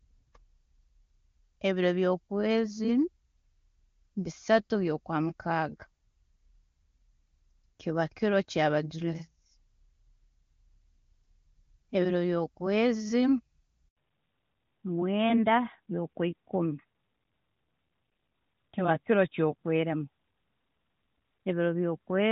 Ebiro by'okweezi bisatu by'okwamukaaga, kiba kiro kyabajuri, ebiro byokweezi mwenda by'okwiikumi, kiba kiro ky'okweerema, ebiro byokwezi